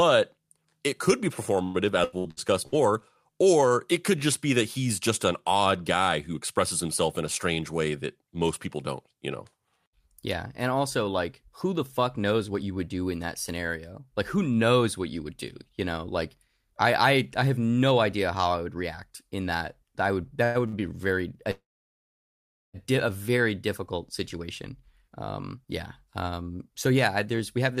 but it could be performative as we'll discuss more or it could just be that he's just an odd guy who expresses himself in a strange way that most people don't you know yeah, and also like who the fuck knows what you would do in that scenario? Like who knows what you would do? You know, like I I, I have no idea how I would react in that. I would that would be very a, di- a very difficult situation. Um, yeah. Um, so yeah, there's we have